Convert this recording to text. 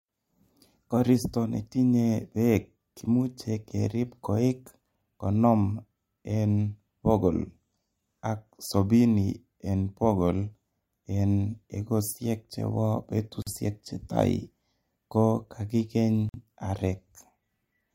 Koristo netinye beek kimuche kerib koik konoom en bogol, ak sobini en bogol en ekosiek chebo betusiek chetai ko kakikeny areek.